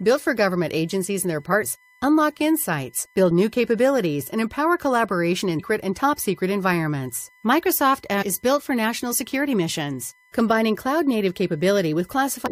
Built for government agencies and their partners, unlock insights, build new capabilities, and empower collaboration in secret and top secret environments. Microsoft Azure is built for national security missions combining cloud native capability with classified